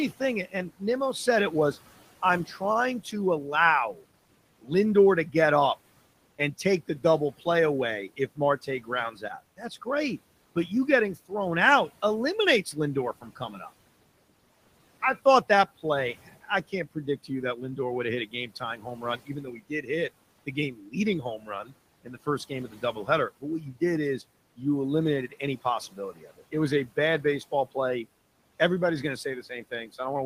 thing, and Nimmo said it was, I'm trying to allow Lindor to get up and take the double play away if Marte grounds out. That's great. But you getting thrown out eliminates Lindor from coming up. I thought that play, I can't predict to you that Lindor would have hit a game tying home run, even though he did hit the game leading home run in the first game of the doubleheader. But what you did is you eliminated any possibility of it. It was a bad baseball play. Everybody's going to say the same thing, so I don't want to waste too